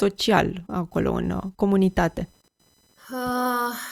social acolo, în uh, comunitate. Uh,